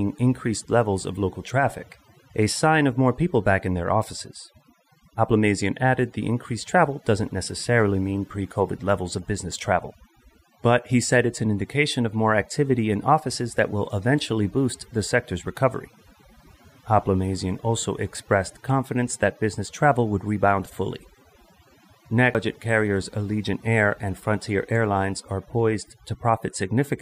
increased levels of local traffic, a sign of more people back in their offices. Hoplamazian added the increased travel doesn't necessarily mean pre COVID levels of business travel. But he said it's an indication of more activity in offices that will eventually boost the sector's recovery. Hoplamazian also expressed confidence that business travel would rebound fully. Next, budget carriers Allegiant Air and Frontier Airlines are poised to profit significantly